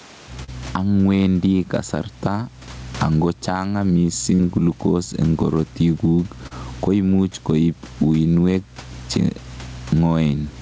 angwendi kasarta, angochanga missing glucose en karotikguk koimuch koib uinwek cheng'oen